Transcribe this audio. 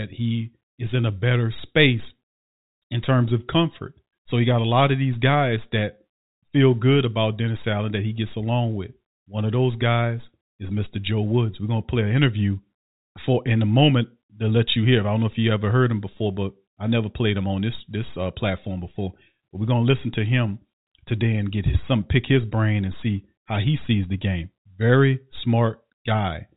he is in a better space in terms of comfort. So you got a lot of these guys that feel good about Dennis Allen that he gets along with. One of those guys is Mr. Joe Woods. We're gonna play an interview for in a moment to let you hear. I don't know if you ever heard him before, but I never played him on this this uh, platform before. But we're gonna listen to him today and get his some pick his brain and see how he sees the game. Very smart guy.